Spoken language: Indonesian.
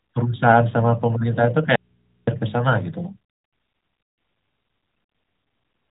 perusahaan sama pemerintah itu kayak ke sana gitu loh.